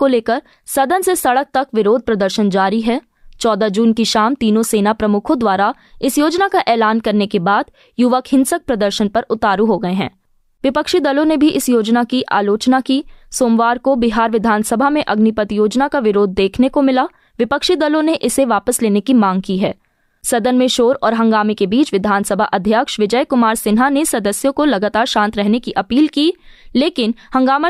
को लेकर सदन से सड़क तक विरोध प्रदर्शन जारी है 14 जून की शाम तीनों सेना प्रमुखों द्वारा इस योजना का ऐलान करने के बाद युवक हिंसक प्रदर्शन पर उतारू हो गए हैं विपक्षी दलों ने भी इस योजना की आलोचना की सोमवार को बिहार विधानसभा में अग्निपथ योजना का विरोध देखने को मिला विपक्षी दलों ने इसे वापस लेने की मांग की है सदन में शोर और हंगामे के बीच विधानसभा अध्यक्ष विजय कुमार सिन्हा ने सदस्यों को लगातार शांत रहने की अपील की लेकिन हंगामा